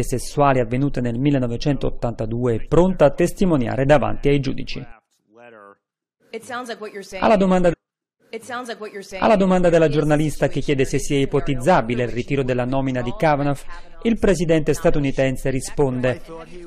sessuali avvenute nel 1982, è pronta a testimoniare davanti ai giudici. Alla domanda della giornalista che chiede se sia ipotizzabile il ritiro della nomina di Kavanaugh, il presidente statunitense risponde